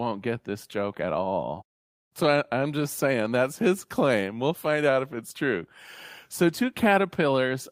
won't get this joke at all. So I, am just saying that's his claim. We'll find out if it's true. So two caterpillars